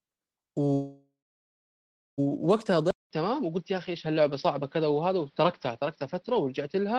ووقتها ضعت تمام وقلت يا اخي ايش هاللعبه صعبه كذا وهذا وتركتها تركتها فتره ورجعت لها ويا اخي في ناس برضو